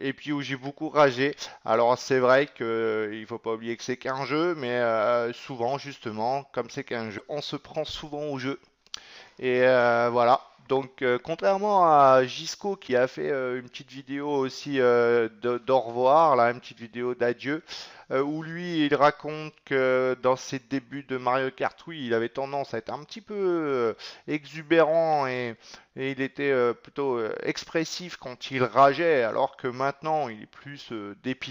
et puis où j'ai beaucoup ragé. Alors c'est vrai qu'il ne faut pas oublier que c'est qu'un jeu mais souvent justement comme c'est qu'un jeu on se prend souvent au jeu. Et euh, voilà. Donc, euh, contrairement à Gisco qui a fait euh, une petite vidéo aussi d'au revoir, là, une petite vidéo d'adieu, où lui, il raconte que dans ses débuts de Mario Kart oui, il avait tendance à être un petit peu exubérant et, et, il était plutôt expressif quand il rageait, alors que maintenant, il est plus dépité.